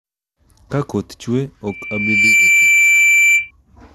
Ka koth chwe, ok abi dhi e tich